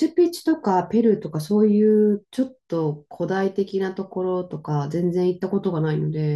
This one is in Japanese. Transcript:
ュピチュとかペルーとかそういうちょっと古代的なところとか全然行ったことがないので、